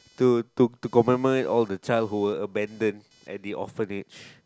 to to compromise all the child who were abandoned at the orphanage